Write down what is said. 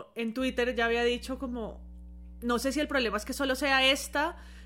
en Twitter ya había dicho como, no sé si el problema es que solo sea esta,